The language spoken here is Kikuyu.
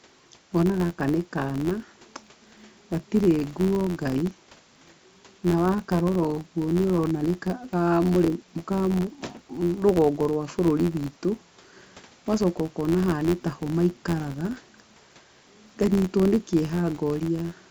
Ngona gaka nĩ kana, gatirĩ nguo Ngai, na wakarora ũguo nĩ ũrona nĩ ka rũgongo rwa bũrũri witũ. Ũgacoka ũkona haha nĩ ta ho maikaraga, nganyitwo nĩ kĩeha ngoria,